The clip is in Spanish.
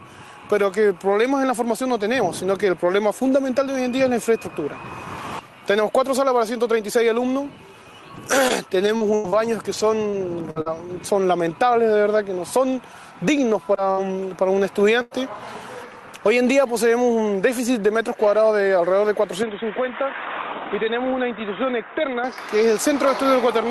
pero que problemas en la formación no tenemos, sino que el problema fundamental de hoy en día es la infraestructura. Tenemos cuatro salas para 136 alumnos, tenemos unos baños que son, son lamentables, de verdad, que no son dignos para un, estudiante. Hoy en día poseemos un déficit de metros cuadrados de alrededor de 450 y tenemos una institución externa, que es el Centro de Estudios Cuaternario,